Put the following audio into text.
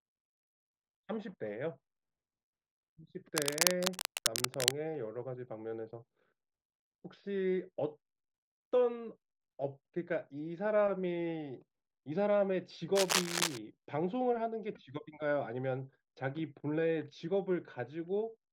30대예요? 30대의 남성의 여러 가지 방면에서 혹시 어떤 업, 그러니까 이 사람이, 이 사람의 직업이 방송을 하는 게 직업인가요? 아니면 자기 본래의 직업을 가지고